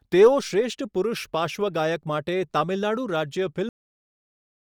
તેઓ શ્રેષ્ઠ પુરુષ પાર્શ્વગાયક માટે તમિલનાડુ રાજ્ય ફિલ્મ